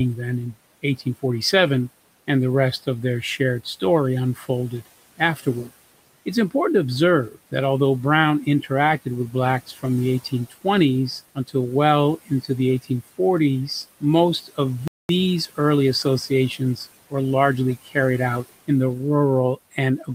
then in 1847, and the rest of their shared story unfolded afterward. It's important to observe that although Brown interacted with blacks from the 1820s until well into the 1840s, most of these early associations were largely carried out in the rural and